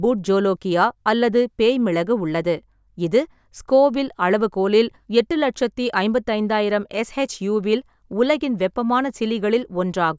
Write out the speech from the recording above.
Boot jolokia அல்லது பேய் மிளகு உள்ளது, இது ஸ்கோவில் அளவுகோலில் எட்டு லெட்சத்தி ஐம்பத்தைந்தாயிரம் எஸ்.ஹெச்.யு.வில் உலகின் வெப்பமான சிலிகளில் ஒன்றாகும்.